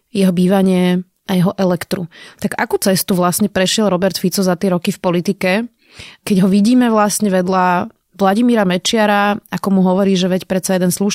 jeho bývanie a jeho elektru. Tak akú cestu vlastne prešiel Robert Fico za tie roky v politike, keď ho vidíme vlastne vedľa Vladimíra Mečiara, ako mu hovorí, že veď predsa jeden slušný